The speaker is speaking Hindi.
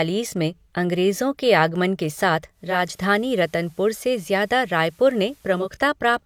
पैतालीस में अंग्रेजों के आगमन के साथ राजधानी रतनपुर से ज्यादा रायपुर ने प्रमुखता प्राप्त